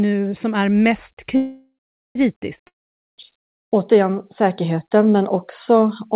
nu som är mest kritiskt? Återigen säkerheten, men också